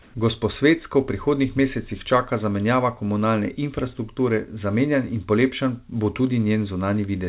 Gosposvetsko v prihodnjih mesecih čaka zamenjava komunalne infrastrukture, zamenjan in polepšan bo tudi njen zunanji